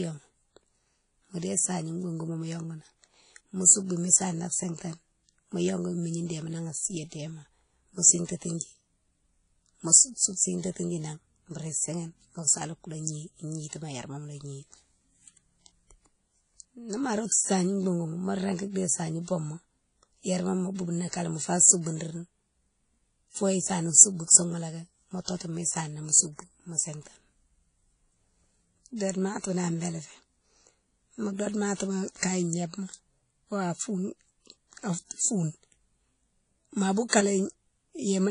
siyéma, mo déye sahigne bougouma mo yongou nan, mo souboune sana sintane mo yongou migni déma nan a siyé déma mo sintati dji, mo sintati dji nan bourou sihine mo sala koulé gni, yerma mola gnini. Ni ma rotou sahigne bougouma mo régui déye sahigne bougma yerma mo boug ni kalé mofa soubourini foye isani soubou son moléké, mo totou mo sana mo soubou mo sintane. Domati dane béla fé, mo domati kagne gnébma o a foune, a foune ma boukalé yéma